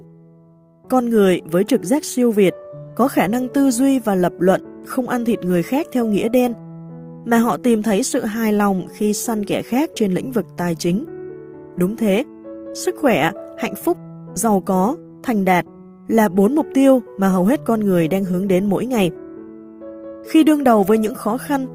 Con người với trực giác siêu việt có khả năng tư duy và lập luận không ăn thịt người khác theo nghĩa đen, mà họ tìm thấy sự hài lòng khi săn kẻ khác trên lĩnh vực tài chính. Đúng thế, sức khỏe, hạnh phúc, giàu có, thành đạt là bốn mục tiêu mà hầu hết con người đang hướng đến mỗi ngày. Khi đương đầu với những khó khăn